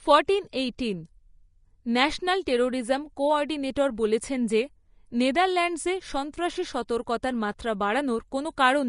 national terrorism coordinator বলেছেন যে নেদারল্যান্ডসে সন্ত্রাসী সতর্কতার মাত্রা বাড়ানোর কোনো কারণ